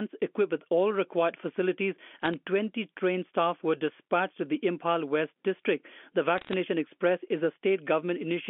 equipped with all required facilities and 20 trained staff were dispatched to the Imphal West district. The vaccination express is a state government initiative